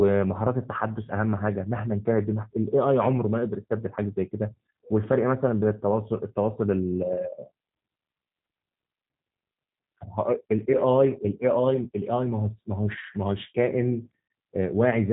ومهارات التحدث اهم حاجه مهما كانت دي الاي اي عمره ما يقدر يستبدل حاجه زي كده والفرق مثلا بين التواصل التواصل الاي اي الاي اي الاي اي ما هوش ما هوش ما هوش كائن آه، واعي